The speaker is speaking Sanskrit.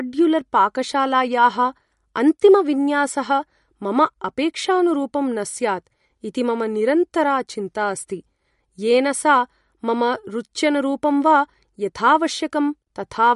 माड्युलर्पाकशालायाः अन्तिमविन्यासः मम अपेक्षानुरूपं न स्यात् इति मम निरन्तरा चिन्ता अस्ति, येन सा मम रुच्यनुरूपं वा यथावश्यकं तथा